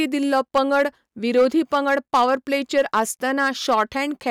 दिल्लो पंगड विरोधी पंगड पॉवर प्लेचेर आसतना शॉर्टहॅंड